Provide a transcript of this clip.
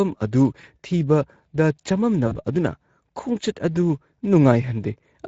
ꯑꯗꯨ ꯊꯤꯕꯗ ꯆꯃꯝꯅꯕ ꯑꯗꯨꯅ ꯈꯣꯡꯆꯠ ꯑꯗꯨ ꯅꯨꯡꯉꯥꯏꯍꯟꯗꯦ